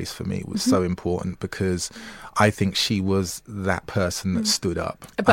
for me was mm-hmm. so important because I think she was that person that mm. stood up. But